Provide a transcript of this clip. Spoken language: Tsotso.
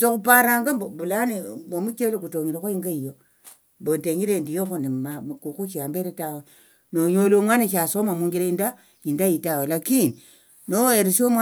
okhuparanga mbu mbu lano mbu omuchele kutonyerekho ingo iyo mbu ndenyere endiekhu ne kukhu shiyambere tawe nonyola omwana shasoma munjira enda endayi tawe lakini noheresia omwana